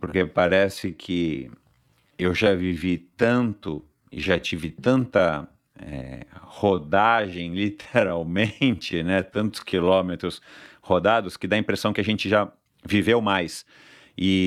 porque parece que eu já vivi tanto e já tive tanta é, rodagem, literalmente, né? Tantos quilômetros rodados que dá a impressão que a gente já viveu mais. E,